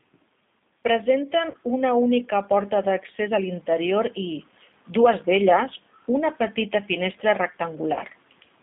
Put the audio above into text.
Presenten una única porta d'accés a l'interior i, dues d'elles, una petita finestra rectangular.